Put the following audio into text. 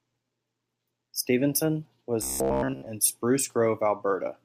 Stevenson was born in Spruce Grove, Alberta.